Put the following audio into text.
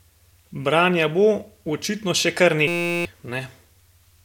Branja bo, očitno, še kar ne?